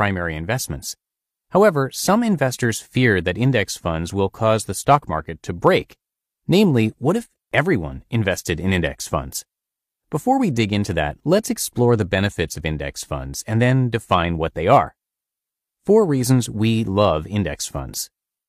primary investments. However, some investors fear that index funds will cause the stock market to break. Namely, what if everyone invested in index funds? Before we dig into that, let's explore the benefits of index funds and then define what they are. Four reasons we love index funds.